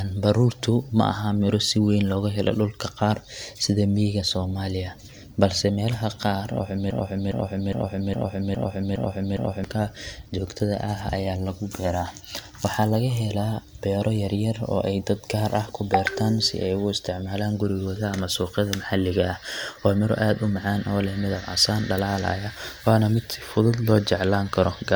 dhanaanbaruurtu ma aha miro si weyn looga helo dhulka qaar sida miyiga Soomaaliya, balse meelaha qaar oo cimilladoodu waraabka joogtada ah ayaa lagu beeraa. Waxaa laga helaa beero yar yar oo ay dad gaar ah ku beertaan si ay ugu isticmaalaan gurigooda ama suuqyada maxalliga ah. Waa miro aad u macaan oo leh midab casaan dhalaalaya waana mid si fudud loo jeclaan karo